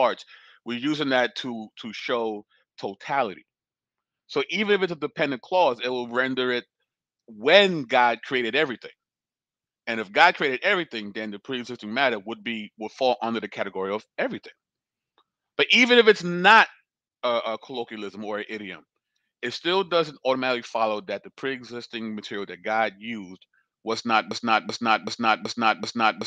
parts we're using that to to show totality. So even if it's a dependent clause, it will render it when God created everything. And if God created everything, then the pre-existing matter would be would fall under the category of everything. But even if it's not a, a colloquialism or an idiom, it still doesn't automatically follow that the pre-existing material that God used was not